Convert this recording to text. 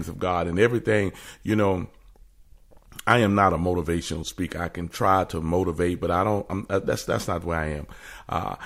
of God and everything, you know, I am not a motivational speaker. I can try to motivate, but I don't. I'm, uh, that's that's not where I am. Uh,